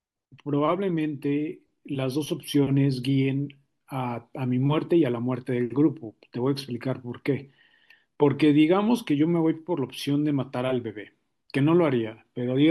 probablemente las dos opciones guíen a, a mi muerte y a la muerte del grupo. Te voy a explicar por qué. Porque digamos que yo me voy por la opción de matar al bebé, que no lo haría, pero